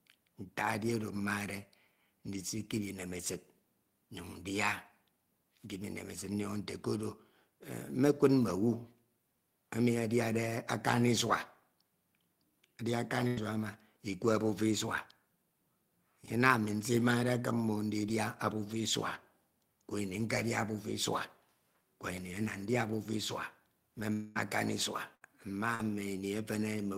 ntak edi oro mmade ndisikip inemesid nyuñ ndia nkip inemesid nyuñ ndiọñọ nte ke oro mekudd mme owu emi adiade akani isua adia akani isua ama ikwe abufa isua enye anam ami nsimade akimmo ndidia abufa isua kwa ini ana ndia abufa isua mmemmaha mmd inj efen mmd